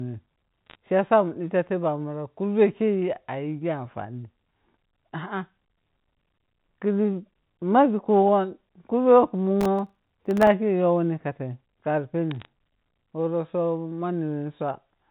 wo shiya sa nedsa debani mara karbe ko ayighi anfani ta khihi mazkughon kurbe wo ku manwonti laka you wani ha ti kari penim wuro you mani wa swabe